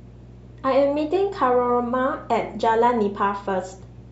I am meeting Coraima at Jalan Nipah first